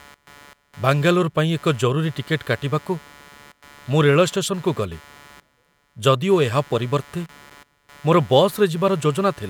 ବାଙ୍ଗାଲୋର ପାଇଁ ଏକ ଜରୁରୀ ଟିକେଟ୍‌ କାଟିବାକୁ ମୁଁ ରେଳ ଷ୍ଟେସନକୁ ଗଲି, ଯଦିଓ ଏହା ପରିବର୍ତ୍ତେ ମୋର ବସ୍‌ରେ ଯିବାର ଯୋଜନା ଥିଲା।